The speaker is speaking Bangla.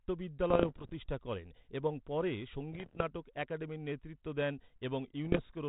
বিদ্যালয়ও প্রতিষ্ঠা করেন এবং পরে সঙ্গীত নাটক আকাদেমির নেতৃত্ব দেন, এবং ইউনেস্কোরও